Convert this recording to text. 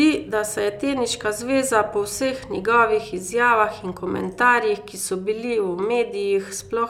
da se je teniška zveza po vseh njegovih izjavah in komentarjih, ki so bili v medijih, sploh